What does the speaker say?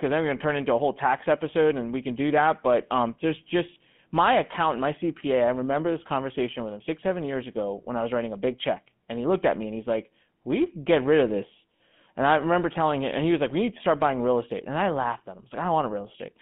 because I'm going to turn into a whole tax episode and we can do that. But um, there's just my account, my CPA, I remember this conversation with him six, seven years ago when I was writing a big check. And he looked at me and he's like, we get rid of this and I remember telling him, and he was like, "We need to start buying real estate." And I laughed at him. I was like, "I don't want a real estate."